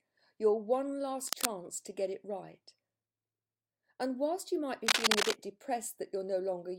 your one last chance to get it right. And whilst you might be feeling a bit depressed that you're no longer